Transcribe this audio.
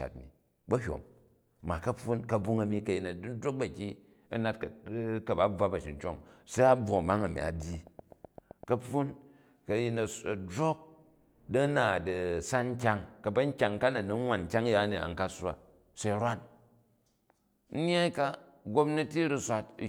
cat ni ba̱hyom ma kapfun ka̱bving a̱ni, ku ayin a̱ ni drok ba ki a̱nat ka̱babvwa ba̱cincong se a bvwo a̱mong a̱mi a byyi. Ka̱pfun ku̱ a̱yin a̱ drok di a naat san kyang ka̱ba̱nkyang ka na̱ ni n wan kyang ya ni a̱n kaswa, se a rwan. Nnyyai ka, gobnati ru swat u̱